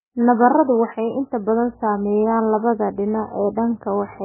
Nabaradu waxay inta badan saameeyaan labada dhinac ee daanka waxayna